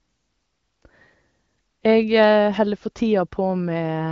Jeg holder for tida på med